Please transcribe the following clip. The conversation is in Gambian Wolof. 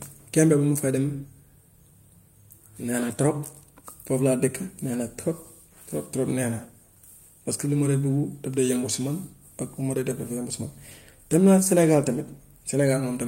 gambia mu ngi fay dem, neex na trop, foofu laa dëkk, neex na trop, trop trop neex na, parce que lu ma dee dugg daf dee yomb si man ak lu ma dee def dafa yomb si man. Dem naa sénégal tamit, sénégal moom tamit